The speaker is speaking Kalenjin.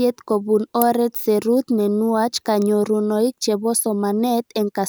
kopun oret serut ne nuach kanyorunoik chepo somanet eng'